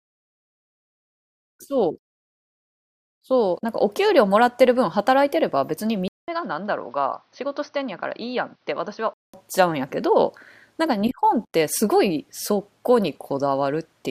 そうそう、なんかお給料もらってる分働いてれば別に見た目がなんだろうが仕事してんやからいいやんって私は思っちゃうんやけど、なんか日本ってすごいそこにこだわるって